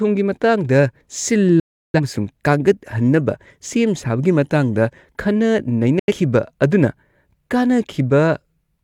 ꯃꯇꯥꯡꯗ ꯁꯤꯜ-ꯂꯥꯡꯕ ꯑꯃꯁꯨꯡ ꯀꯥꯡꯒꯠ ꯍꯟꯅꯕ ꯁꯦꯝ-ꯁꯥꯕꯒꯤ ꯃꯇꯥꯡꯗ ꯈꯟꯅ-ꯅꯩꯅꯈꯤꯕ ꯑꯗꯨꯅ ꯀꯥꯟꯅꯈꯤꯕ